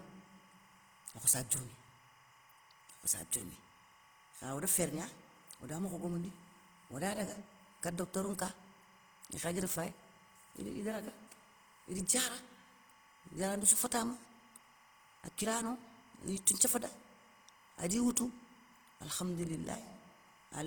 a khossa diourmi, a khossa diourmi kha woda férgna woda mokho gomoundi woda daga katta docteurou nka i kha gada fayi ida ida raga, i da diara diarandé sou fatama. Akira no i da yitou nthiafa da adi woutou, alhamdililyi